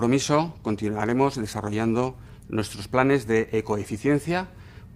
compromiso continuaremos desarrollando nuestros planes de ecoeficiencia